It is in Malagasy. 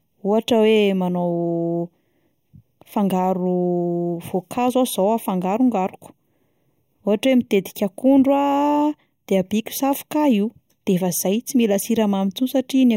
ohatra hoe manao fangaro voankazo aho izao hafangarongaroko, ohatra hoe mitetika akondro aho de ampiako zavoka io de efa izay, tsy mila siramamy intsony satria iny